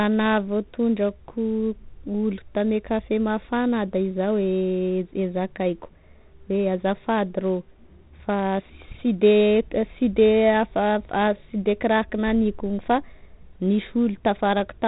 Raha nahavoatondraka olo tame kafe mafana ah de izao e e zakaiko hoe: azafady rô fa sy de k- sy de sy de af- sy de kiraha kinaniko igny fa nisy olo tafarako